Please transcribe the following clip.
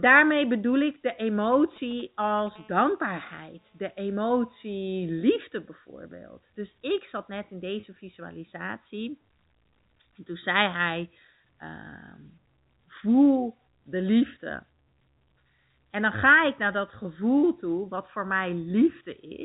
Daarmee bedoel ik de emotie als dankbaarheid, de emotie liefde bijvoorbeeld. Dus ik zat net in deze visualisatie en toen zei hij: uh, voel de liefde. En dan ga ik naar dat gevoel toe, wat voor mij liefde is.